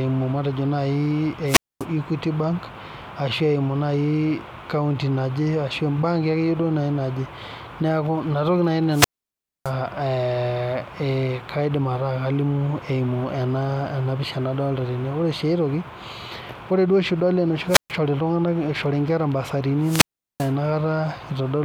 matejo naaji equity bank ashu eyimu county ashu baanki akeyie naaji neeku ena toki naaji ataa kalimu eyimu ena pisha nadolita ore sii aitoki ore oshi tenidol esishore Nkera bursarini naidol enoshi kata eitodolu